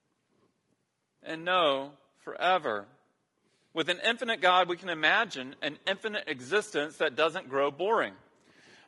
and know forever. With an infinite God, we can imagine an infinite existence that doesn't grow boring.